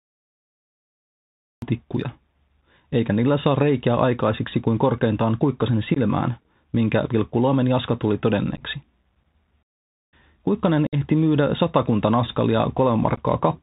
puutikkuja. Eikä niillä saa reikiä aikaisiksi kuin korkeintaan Kuikkasen silmään, minkä Vilkkulaamen jaska tuli todenneeksi. Kuikkanen ehti myydä satakunta naskalia kolme markkaa